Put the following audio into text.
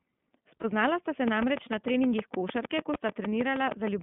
Spoznala sta se namreč na treningih košarke, ko sta trenirala za